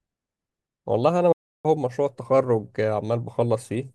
والله انا اهو بمشروع التخرج آه، عمال بخلص فيه